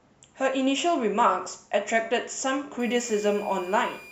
her initial remarks attracted some criticism online